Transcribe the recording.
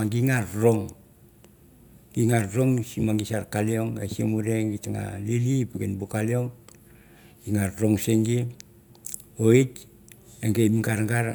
ge kap no rong ge ngas rong se ge kar leoang a sembur ge mas lili pekin bu ka leong am no rova sen ge wit en ge mi gargar